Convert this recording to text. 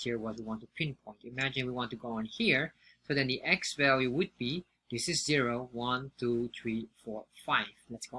here what we want to pinpoint. Imagine we want to go on here, so then the x value would be, this is 0, 1, 2, 3, 4, 5. Let's go